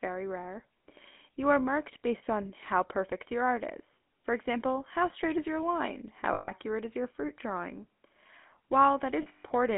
very rare, you are marked based on how perfect your art is. For example, how straight is your line? How accurate is your fruit drawing? While that is important